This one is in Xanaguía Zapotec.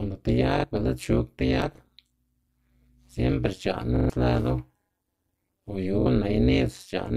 kuando ti yag bi'ltsa chug ti yag siempre xc̲h̲a' nis lëdu o yu gu'n ney nidz xc̲h̲a'